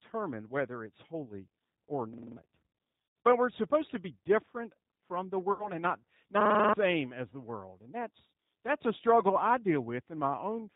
determine whether it's holy or not. But we're supposed to be different from the world and not, not same as the world. And that's, that's a struggle I deal with in my own